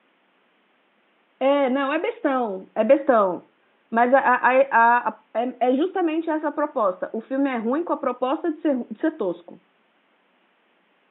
É, não, é bestão, é bestão. Mas a, a, a- a- é, é justamente essa a proposta. O filme é ruim com a proposta de ser, de ser tosco.